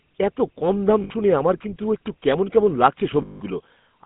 এত কম দাম শুনে আমার কিন্তু একটু কেমন কেমন লাগছে সবজিগুলো,